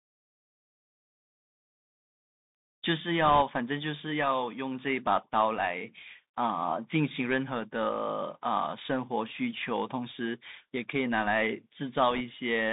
就是要，反正就是要用这一把刀来啊、进行任何的啊、生活需求，同时也可以拿来制造一些